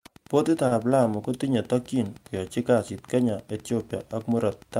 Portit ab Lamu kotinye tokyin, koyochi kasit Kenya, Ethiopia ak Murot